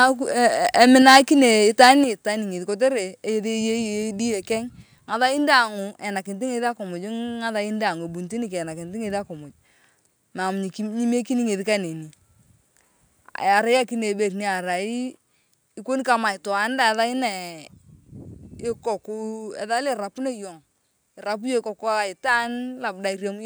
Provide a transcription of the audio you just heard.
akuj emina akine itwaan ni etani ngethi kotere iyong eyei die keng ngathain daang eanikinet ngethi akimuj ngatahin dang ebunit nikeng kotere eanakinit ngethi akimuj mam nyimikieni ngethi kaneni arai akine ibere niarai ikoni kama itwaan daang ngathain naaa ama ikoku ngathain na irapunia iyong itrapu iyong ikoku aitaan labda inamu